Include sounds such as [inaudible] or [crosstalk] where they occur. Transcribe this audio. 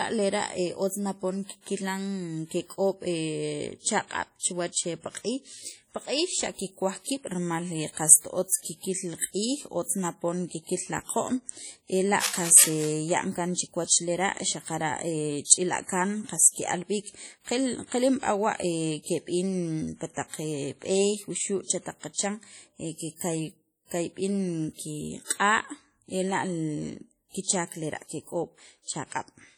lera' otz na poon kikilan kek'ob' chaq'ab' chuwach paq'iij, paq'iij xa' kikwaj kiib' rimal qast otz kikil li q'iij, otz na poon kikil li aqo'm ela' qas ya'm kaan chikiwach lera' xaqara' [hesitation] ch'ilakan qas ke'al b'iik qilim b'a wa keb'in pi taq b'eey wuxu' cha taq qacha [hesitation] kikay kikayb'in kiq'a' ela' li kichaak lera' kek'ob' chaqab'.